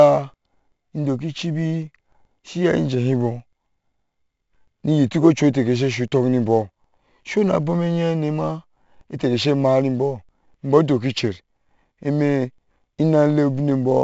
dɔɔki chibi shi iya jehe bɔɔ ni iyitik ochute saidu tok ni bɔɔ sona aboum anihaŋa ma ite she ma nibɔɔ ibɔɔ doki cher my nale ubiŋ bɔɔ